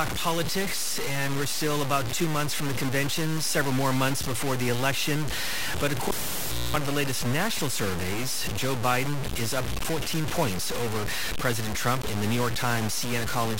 politics. And we're still about two months from the convention, several more months before the election. But according of the latest national surveys, Joe Biden is up 14 points over President Trump in the New York Times Siena College